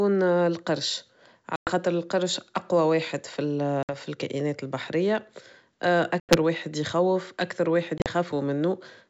القرش، على خاطر القرش اقوى واحد في ال في الكائنات البحرية اكثر واحد يخوف اكثر واحد يخافو منه